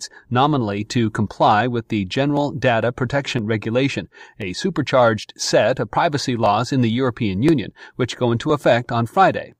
nominally to comply with the General Data Protection Regulation, a supercharged set of privacy laws in the European Union, which go into effect on Friday.